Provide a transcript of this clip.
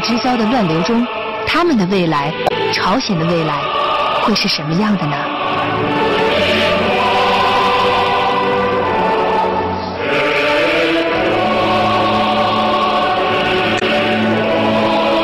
之交的乱流中，他们的未来，朝鲜的未来，会是什么样的呢？